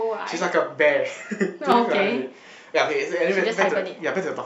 she's like a bear need to hibernate ya okay is anyway back to the ya back to the